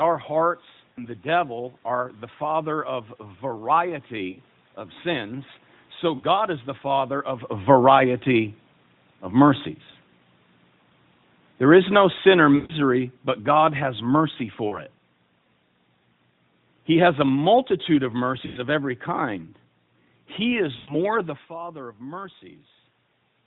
our hearts and the devil are the father of variety of sins. So God is the Father of variety of mercies. There is no sin or misery, but God has mercy for it. He has a multitude of mercies of every kind. He is more the Father of mercies